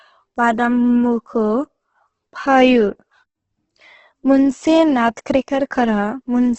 बदम् मुको फयु। मुन्से नथ्क्रेकर्कर मुन्से